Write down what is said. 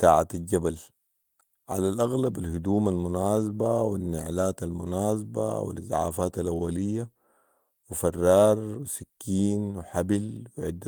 بتاعة الجبل علي الاغلب الهدوم المناسبه والنعلات المناسبه والاسعافات الاوليه وفرار وسكين وحبل وعدة